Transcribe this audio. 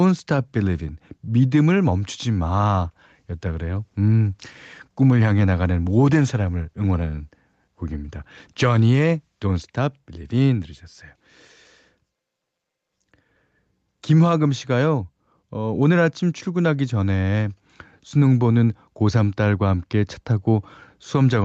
stop believing. 믿음을 멈추지 마. 였다 그래요. 음, 꿈을 향해 나가는 모든 사람을 응원하는 곡입니다. 저니의 Don't stop believing 들으셨어요. 김화금 씨가요. 어, 오늘 아침 출근하기 전에 수능 보는 고3 딸과 함께 차 타고 수험장으로